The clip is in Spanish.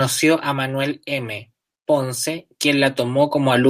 conoció a Manuel M. Ponce quien la tomó como alumna